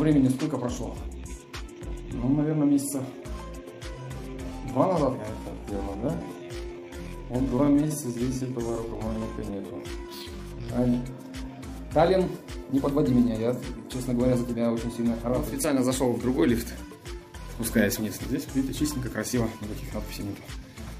времени сколько прошло? Ну, наверное, месяца два назад я это делал, да? Вот два месяца здесь этого рукомойника нету. Жаль. Таллин, не подводи меня, я, честно говоря, за тебя очень сильно рад. Специально зашел в другой лифт, спускаясь вниз. Здесь видите чистенько, красиво, никаких надписей нет.